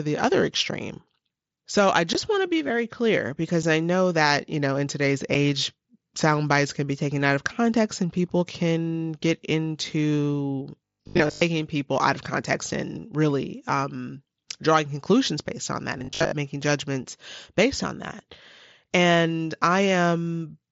the other extreme so I just want to be very clear because I know that, you know, in today's age, sound bites can be taken out of context and people can get into, you know, taking people out of context and really um, drawing conclusions based on that and ju- making judgments based on that. And I am